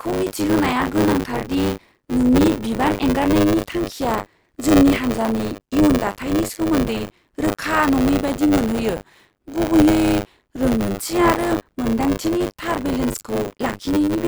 मिथिहोनाया गोनांथार दि नोंनि बिबान एंगारनायनि थांखिआ जोंनि हानजानि इयुन दाथायनि सोमोन्दै रोखा नङै बायदि मोनहोयो, गुबैयै रोंमोन्थि आरो मोन्दांथिनि थार बेलेन्सखौ लाखिनायनि